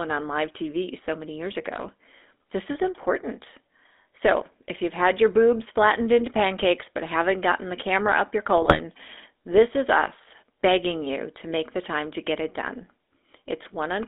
one on live TV so many years ago. This is important. So, if you've had your boobs flattened into pancakes but haven't gotten the camera up your colon, this is us begging you to make the time to get it done. It's one